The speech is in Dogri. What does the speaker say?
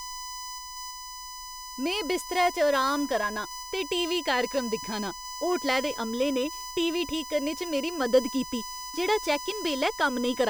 में बिस्तरै च अराम करा नां ते टी. वी. कार्यक्रम दिक्खा नां। होटलै दे अमले ने टी. वी. ठीक करने च मेरी मदद कीती जेह्ड़ा चैक्क इन बेल्लै कम्म नेईं करा